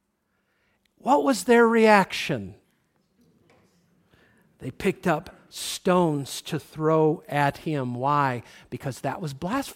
What was their reaction? They picked up stones to throw at him. Why? Because that was blasphemy.